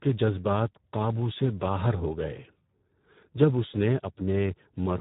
کے جذبات قابو سے باہر ہو گئے جب اس نے اپنے